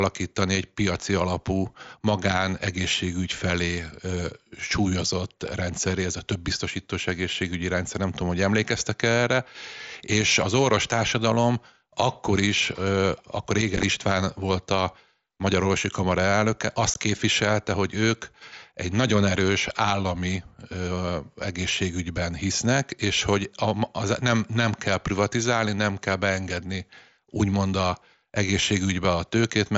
alakítani egy piaci alapú magán egészségügy felé ö, súlyozott rendszeré, ez a több biztosítós egészségügyi rendszer, nem tudom, hogy emlékeztek erre, és az orvos társadalom akkor is, ö, akkor Éger István volt a Magyar Orvosi Kamara elnöke azt képviselte, hogy ők egy nagyon erős állami ö, egészségügyben hisznek, és hogy a, az nem, nem kell privatizálni, nem kell beengedni úgymond a egészségügybe a tőkét,